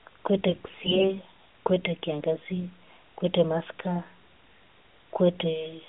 Kwetye ksie. kwetye kiangasi. kwetye masika na kwetye fuli.